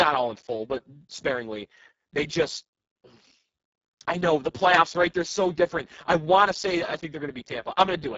not all in full, but sparingly. They just I know the playoffs, right? They're so different. I want to say I think they're going to be Tampa. I'm going to do